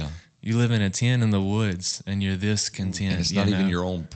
you live in a tent in the woods and you're this content. And it's not know? even your own